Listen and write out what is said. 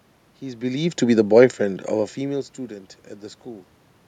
he is believed to be the boyfriend of A female student at the school